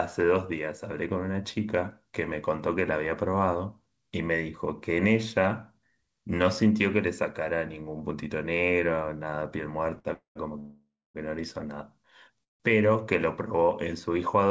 hace dos días hablé con una chica que me contó que la había probado y me dijo que en ella no sintió que le sacara ningún puntito negro, nada, piel muerta, como que no le hizo nada pero que lo probó en su hijo